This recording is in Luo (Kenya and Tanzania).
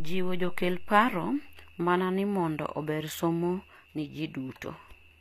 jiwo jokel paro mana ne mondo ober somo ne ji duto